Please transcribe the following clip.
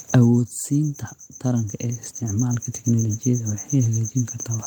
Awoodsiinta taranka ee isticmaalka tignoolajiyada waxay hagaajin kartaa wax